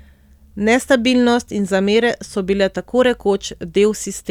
Nestabilnost in zamere so bile tako rekoč del sistema.